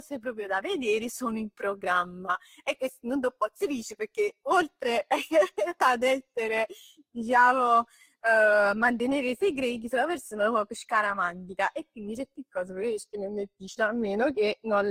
proprio da vedere sono in programma. E chest nun t' 'o pozz dicere pecchè oltre ad essere diciamo mantenere il segreto, sò 'na persona proprio scaramantica e quindi certe cose preferisco a nun 'e dicere, a meno che non